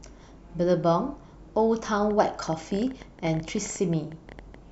Billabong Old Town White Coffee and Tresemme